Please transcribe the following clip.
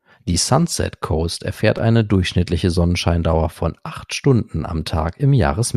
Die Sunset Coast erfährt eine durchschnittliche Sonnenscheindauer von acht Stunden am Tag im Jahresmittel.